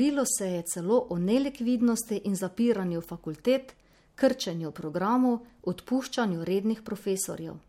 se je celo o nelikvidnosti in zapiranju fakultet, krčenju programov, odpuščanju rednih profesorjev.